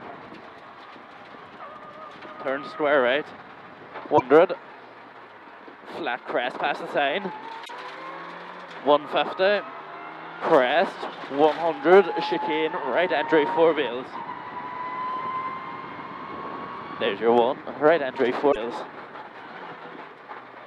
turn square right, 100, flat crest past the sign, 150, crest, 100, chicane, right entry, four wheels. There's your one, right entry, four bills.